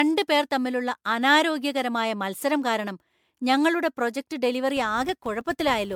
രണ്ട് പേര്‍ തമ്മിലുള്ള അനാരോഗ്യകരമായ മത്സരം കാരണം ഞങ്ങളുടെ പ്രോജക്ട് ഡെലിവറി ആകെ കുഴപ്പത്തിലായല്ലോ.